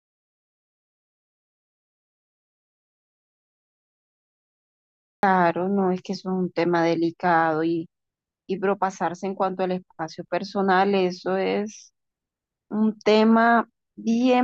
Claro, no, es que eso es un tema delicado y, y propasarse en cuanto al espacio personal, eso es un tema bien,